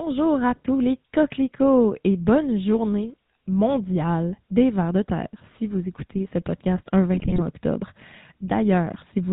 Bonjour à tous les coquelicots et bonne journée mondiale des vers de terre si vous écoutez ce podcast un 21 octobre. D'ailleurs, si vous